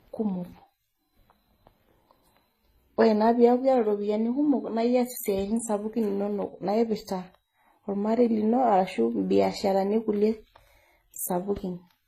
kumok. Ore naa peku iyata ropiyiani kumok, na iyas isiaitin sapukin inonok naipirta ormarei lino ashu ibiasharani kulie sapukin.